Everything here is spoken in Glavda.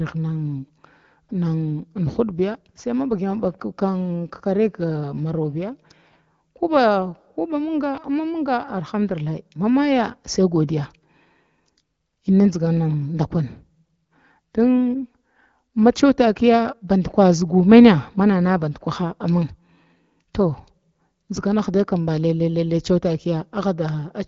ngahuda maye maminga alhamdulillahi mamaya saigodiya wannin dakwan macewa takiya badka zigu maina mana zəgu bankwaha amun to dzigane ga ba lele cingacig